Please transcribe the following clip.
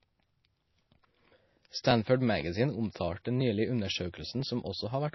Stanford magazine omtalte nylig undersøkelsen, som også har vært